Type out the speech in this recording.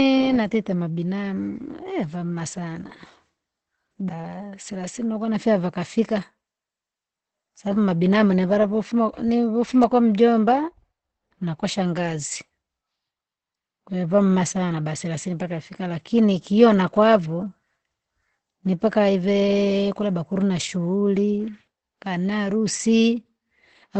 natite mabinamu vameme sana, ba selasini nokona fya vakafika. Sababu mabinamu nivala voufuma ni- vofuma kwa mjombaa! na kwa shsngazi, kwahiyo vameme sana ba selasini mpaka fika lakini ikona kwavo, ni mpaka ive kula ba kulina shuhuri, kana harusi, au